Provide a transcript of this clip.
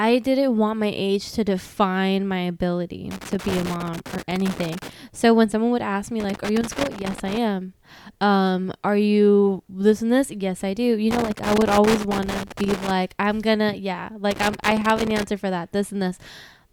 I didn't want my age to define my ability to be a mom or anything. So when someone would ask me like, "Are you in school?" "Yes, I am." Um, "Are you this and this?" "Yes, I do." You know, like I would always want to be like, "I'm gonna, yeah, like I'm I have an answer for that, this and this."